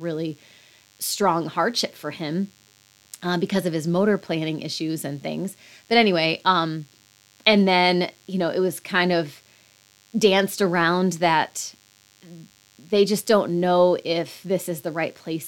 really strong hardship for him uh, because of his motor planning issues and things. But anyway, um, and then, you know, it was kind of danced around that they just don't know if this is the right place